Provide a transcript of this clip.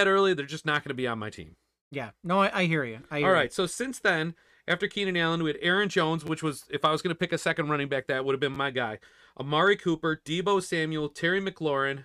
early, they're just not going to be on my team. Yeah. No, I, I hear you. I hear All right. You. So since then, after Keenan Allen, we had Aaron Jones, which was if I was going to pick a second running back, that would have been my guy. Amari Cooper, Deebo Samuel, Terry McLaurin,